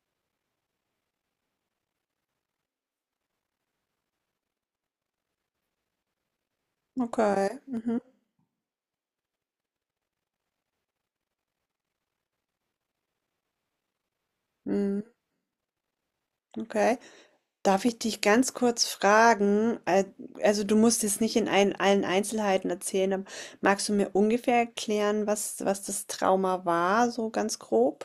Okay. Mhm. Mhm. Okay. Darf ich dich ganz kurz fragen? Äh, Also du musst es nicht in allen, allen Einzelheiten erzählen, aber magst du mir ungefähr erklären, was, was das Trauma war, so ganz grob,